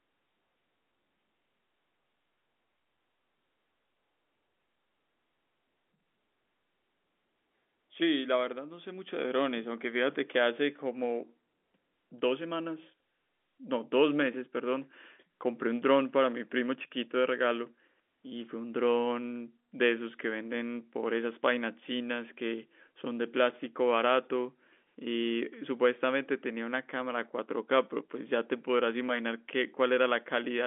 Sí, la verdad no sé mucho de drones, aunque fíjate que hace como dos semanas, no, dos meses, perdón, compré un dron para mi primo chiquito de regalo y fue un dron de esos que venden por esas páginas chinas que son de plástico barato y supuestamente tenía una cámara 4K, pero pues ya te podrás imaginar qué, cuál era la calidad